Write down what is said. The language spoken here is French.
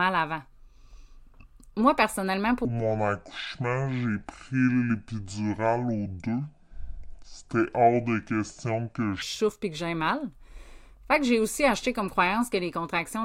mal avant. Moi, personnellement, pour mon accouchement, j'ai pris l'épidurale aux deux. C'était hors de question que je souffre et que j'ai mal. Fait que j'ai aussi acheté comme croyance que les contractions,